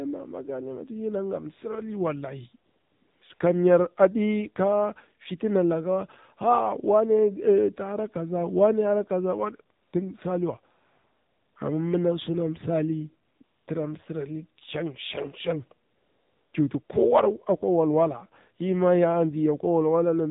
lema maga lema tin yana ga msirah wallahi, kam nyar aɗi ka fitina laka wa aa wa ne tsa hara ƙoza wane tsa hara kaza tin msaliwa, amma suna tra msirali shang shang ki wuti kowa akwa walwala ima yakwa